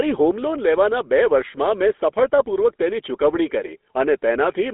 મારી home loan લેવાના બે વર્ષમાં મેં સફળતાપૂર્વક તેની ચૂકવણી કરી અને તેનાથી